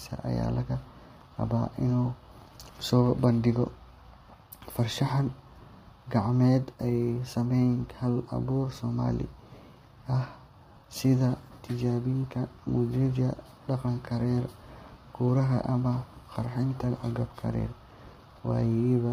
ayaa laga yaabaa inuu soo bandhigo farshaxan gacmeed ay sameeyeen hal-abuur Soomaali ah, sida rinjiyeyn muujinaysa dhaqanka reer guuraaga ama qurxinta agabka reer miyiga.